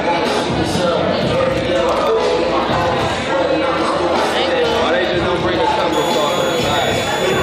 dip.